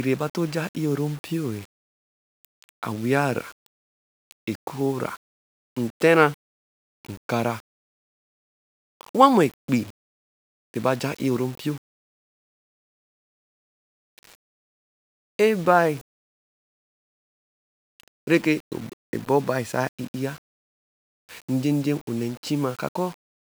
rɛ baba ja i-o-ro mpio-e. Awia ra, ekoo ra, ntẹ ra. nka-ra. Wa mɔ ɛkpii nɛba ja i-o-ro mpio Ebai nɛkɛ ɔbɔ bai sa i-i-a, njɛjɛ onɛ nchima ka, kɔ